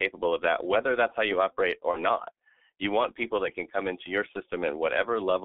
capable of that, whether that's how you operate or not. You want people that can come into your system at whatever level